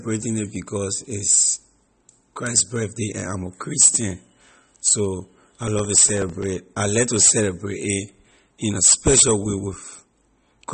it because it’s christ birthday i’m a christian so I love to celebrate it I like to celebrate it in a special way with